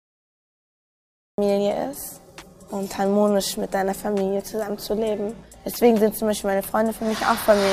Familie ist und harmonisch mit deiner Familie zusammenzuleben. Deswegen sind zum Beispiel meine Freunde für mich auch Familie,